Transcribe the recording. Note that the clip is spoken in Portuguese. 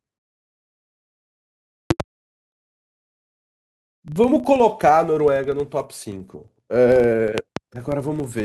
Vamos colocar a Noruega no top 5. É, agora vamos